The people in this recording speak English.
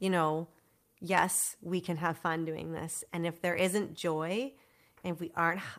you know, yes, we can have fun doing this. And if there isn't joy, if we aren't